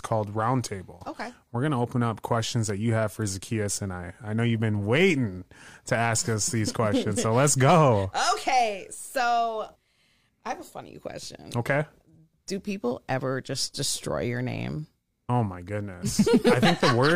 called roundtable. Okay. We're gonna open up questions that you have for Zacchaeus and I. I know you've been waiting to ask us these questions, so let's go. Okay, so I have a funny question. Okay. Do people ever just destroy your name? Oh my goodness. I think the worst,